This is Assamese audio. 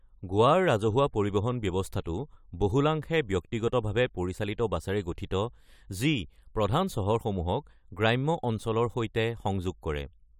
গোৱাৰ ৰাজহুৱা পৰিবহণ ব্যৱস্থাটো বহুলাংশে ব্যক্তিগতভাৱে পৰিচালিত বাছেৰে গঠিত যি প্ৰধান চহৰসমূহক গ্ৰাম্য অঞ্চলৰ সৈতে সংযোগ কৰে।